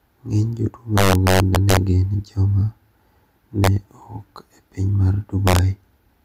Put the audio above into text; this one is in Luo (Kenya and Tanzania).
Ng`eny jotuo ma Uganda ne gin joma ne ouk e piny mar Dubai.